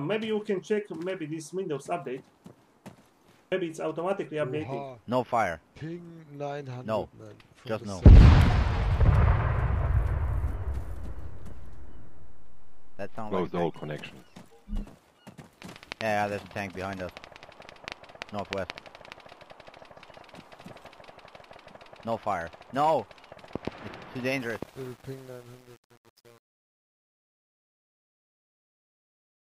maybe you can check maybe this Windows update. Maybe it's automatically updating. No fire. Ping 900. No, just no. That sounds Close All the whole connection. Yeah, there's a tank behind us. Northwest. No fire. No! It's too dangerous. It'll ping 900 from the server. Too dry grass around us. Like, uh-huh.